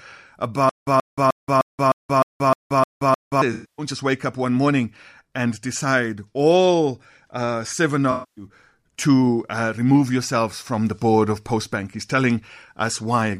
about says, just wake up one morning and decide all uh, seven of to uh, remove yourselves from the board of Postbank. He's telling us why